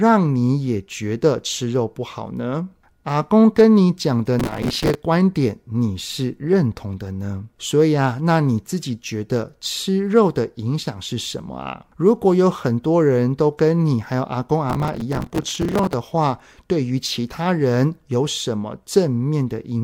让你也觉得吃肉不好呢？阿公跟你讲的哪一些观点你是认同的呢？所以啊，那你自己觉得吃肉的影响是什么啊？如果有很多人都跟你还有阿公阿妈一样不吃肉的话，对于其他人有什么正面的影